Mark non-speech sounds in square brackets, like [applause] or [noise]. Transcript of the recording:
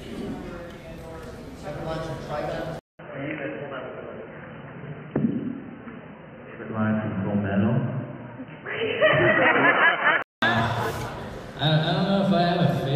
Favorite lines from Full Metal? [laughs] uh, I, I don't know if I have a